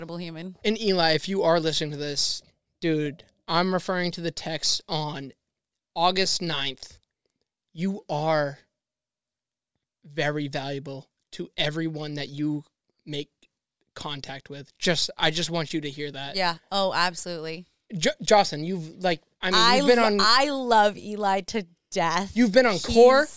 human. And Eli, if you are listening to this, dude, I'm referring to the text on August 9th. You are very valuable to everyone that you make contact with. Just I just want you to hear that. Yeah. Oh, absolutely. Jo- Jocelyn, you've like I mean, I you've been on. I love Eli to death. You've been on He's- core